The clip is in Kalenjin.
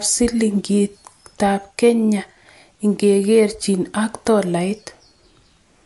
silingiitap Kenya ingekerchin ak tolait